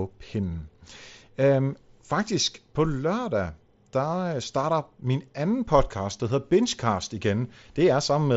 pinden. Uh, faktisk på lørdag, der starter min anden podcast, der hedder Benchcast igen. Det er sammen